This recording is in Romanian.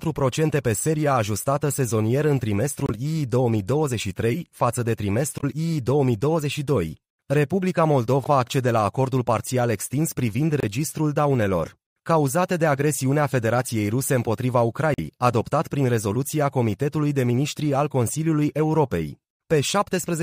pe seria ajustată sezonier în trimestrul II 2023 față de trimestrul II 2022. Republica Moldova va accede la acordul parțial extins privind registrul daunelor cauzate de agresiunea Federației Ruse împotriva Ucrainei, adoptat prin rezoluția Comitetului de Ministri al Consiliului Europei. Pe 17